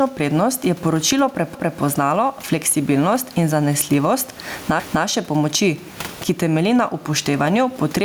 prednost je poročilo prepoznalo fleksibilnost in zanesljivost naše pomoči, ki temelji na upoštevanju potreb